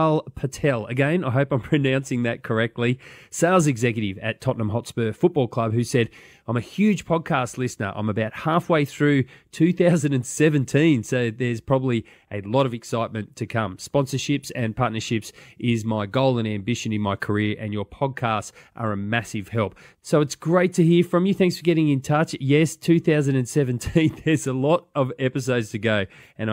Patel. Again, I hope I'm pronouncing that correctly. Sales executive at Tottenham Hotspur Football Club, who said, I'm a huge podcast listener. I'm about halfway through 2017, so there's probably a lot of excitement to come. Sponsorships and partnerships is my goal and ambition in my career, and your podcasts are a massive help. So it's great to hear from you. Thanks for getting in touch. Yes, 2017, there's a lot of episodes to go, and I